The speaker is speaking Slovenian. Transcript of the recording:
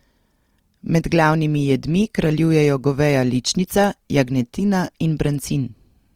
Med glavnimi jedmi kraljujejo goveja ličnica, jagnjetina in brancin.